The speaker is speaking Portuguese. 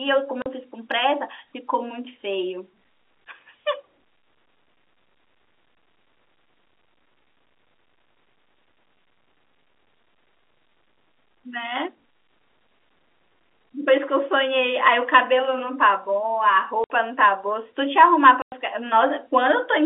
eu, como eu fiz com pressa, ficou muito feio, né? Depois que eu sonhei, aí o cabelo não tá bom, a roupa não tá boa. Se tu te arrumar pra ficar. Nossa, quando eu tô em